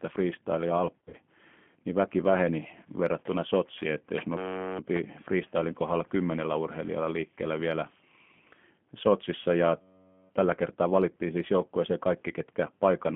freestyle ja alppi, niin väki väheni verrattuna sotsiin, että jos me oltiin freestylin kohdalla kymmenellä urheilijalla liikkeellä vielä Sotsissa ja tällä kertaa valittiin siis joukkueeseen kaikki, ketkä paikan